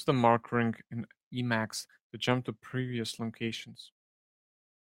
the mark ring in Emacs to jump to previous locations.